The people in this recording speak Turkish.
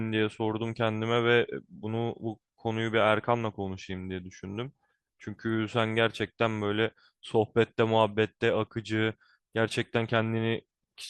diye sordum kendime ve bunu bu konuyu bir Erkan'la konuşayım diye düşündüm. Çünkü sen gerçekten böyle sohbette, muhabbette akıcı, gerçekten kendini